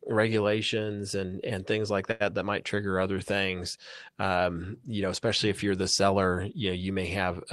regulations and and things like that that might trigger other things. Um, you know, especially if you're the seller, you know, you may have